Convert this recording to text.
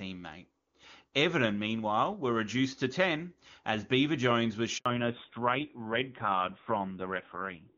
teammate. Everton, meanwhile, were reduced to 10 as Beever-Jones was shown a straight red card from the referee.